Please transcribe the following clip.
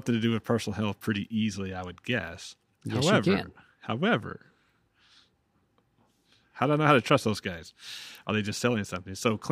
to do with personal health pretty easily, I would guess. Yes, however, however, how do I know how to trust those guys? Are they just selling something? So, Clint,